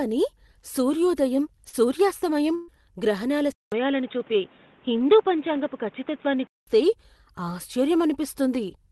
సూర్యోదయం, సూర్యాస్తమయం, గ్రహణాల సమయాలను చూపే హిందూ పంచాంగపు ఖచ్చితత్వాన్ని చూస్తే ఆశ్చర్యమనిపిస్తుంది.